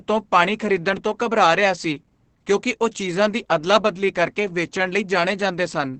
ਤੋਂ ਪਾਣੀ ਖ਼ਰੀਦਣ ਤੋਂ ਘਬਰਾ ਰਿਹਾ ਸੀ ਕਿਉਂਕਿ ਉਹ ਚੀਜ਼ਾਂ ਦੀ ਅਦਲਾ ਬਦਲੀ ਕਰਕੇ ਵੇਚਣ ਲਈ ਜਾਣੇ ਜਾਂਦੇ ਸਨ